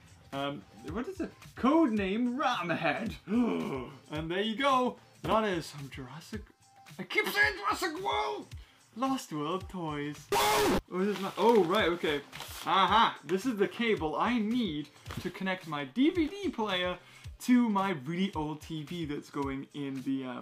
Um, what is it? Code name Ramhead. and there you go. That is some Jurassic. I keep saying Jurassic World. Lost World Toys. Oh, oh, right, okay. Aha, this is the cable I need to connect my DVD player to my really old TV that's going in the um,